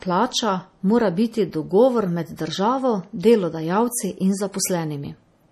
plača mora biti dogovor med državo, delodajalci in zaposlenimi.